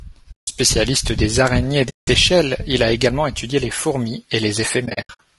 Spécialiste des araignées des Seychelles, il a également étudié les fourmis et les éphémères.